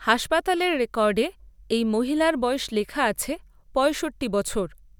হাসপাতালের রেকর্ডে এই মহিলার বয়স লেখা আছে পঁয়ষট্টি বছর